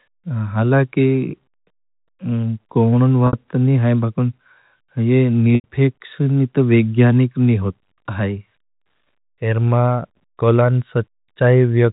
हला कि कॉनन वात ने हैं भागुन, ये निर्फेक्षनित वेज्ञानिक ने है। हर मा कॉनन सच्चाई